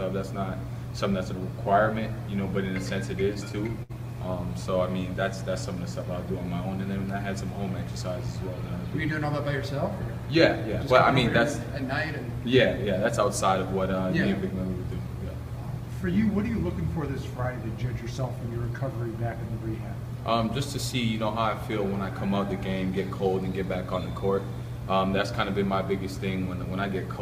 tub. That's not something that's a requirement, you know, but in a sense it is too. Um, so I mean, that's that's some of the stuff I do on my own, and then I had some home exercises as well. Were you doing all that by yourself? Or? Yeah, yeah. But I mean, that's at night. And... Yeah, yeah. That's outside of what uh, yeah. me and Big Miller would do. For you, what are you looking for this Friday to judge yourself in your recovery back in the rehab? Um, just to see, you know, how I feel when I come out the game, get cold, and get back on the court. Um, that's kind of been my biggest thing. When when I get